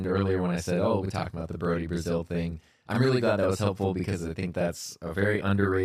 earlier when I said, oh, we're talking about the Brodie Brazil thing. I'm really glad that was helpful because I think that's a very underrated